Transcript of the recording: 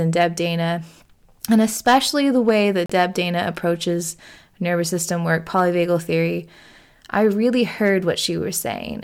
and deb dana and especially the way that deb dana approaches nervous system work polyvagal theory i really heard what she was saying